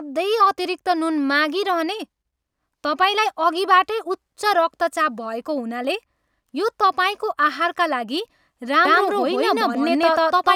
सधैँ अतिरिक्त नुन मागिरहने! तपाईँलाई अघिबाटै उच्च रक्तचाप भएको हुनाले यो तपाईँको आहारका लागि राम्रो होइन भन्ने त